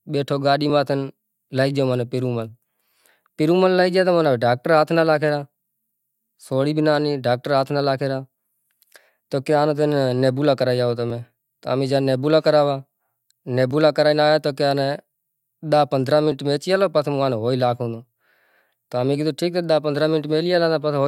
میں کو آوتو